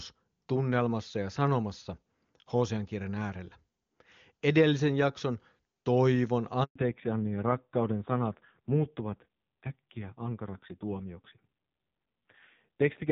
tunnelmassa ja sanomassa Hosean kirjan äärellä. Edellisen jakson toivon, anteeksiannon ja rakkauden sanat muuttuvat äkkiä ankaraksi tuomioksi. Teksti